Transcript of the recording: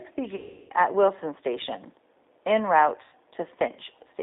began at Wilson station en route to Finch